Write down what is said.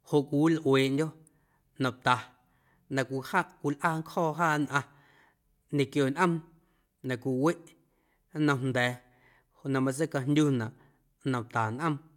joꞌ cwiwilꞌueeꞌndyo̱ nomta na cwijaa na cwilꞌaa ncjo̱o̱ jaa nnꞌaⁿ ñequio nꞌoom na cwiweꞌ nnomjnda̱a̱ joꞌ na matseicajndyunaꞌ nomta nꞌoom.